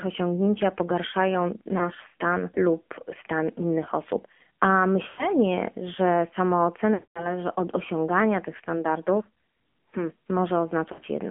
osiągnięcia pogarszają nasz stan lub stan innych osób. A myślenie, że samoocena zależy od osiągania tych standardów, hmm, może oznaczać jedno: